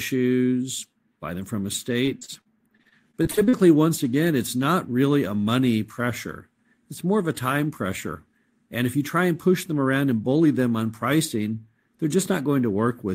issues, buy them from estates. But typically, once again, it's not really a money pressure, it's more of a time pressure. And if you try and push them around and bully them on pricing, they're just not going to work with